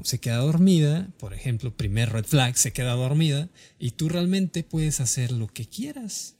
se queda dormida, por ejemplo, primer red flag, se queda dormida y tú realmente puedes hacer lo que quieras.